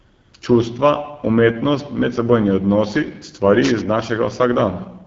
Čustva, umetnost, medsebojni odnosi, stvari iz našega vsakdana.